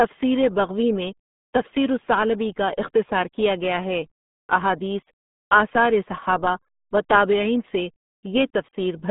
تفسیرِ بغوی میں تفسیر الثعلبی کا اختصار کیا گیا ہے احادیث، آثارِ صحابہ وتابعین سے یہ تفسیر